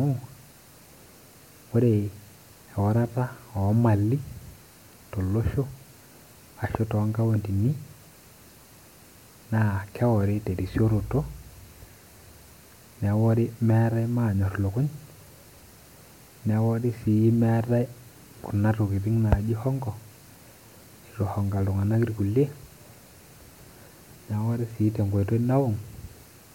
ore eorota oomali tolosho ashu toonkaontini naa Keori terisioroto, neori meetae maanyor ilukuny, neori sii maate kuna tokiting' naaji hongo eitu eihonga iltunganak irkulie ,neori tenkoitoi nawang